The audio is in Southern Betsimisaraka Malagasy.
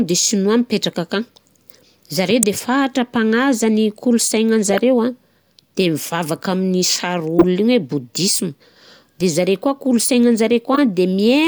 de chinois mipetraka akagny. Zare de fatra-pagnaza ny kolosaignan'ny zareo an de mivavaka amin'igny sary olona igny hoe Bouddhisme. De zare koà, kolosaignan'ny zare koà de miaigna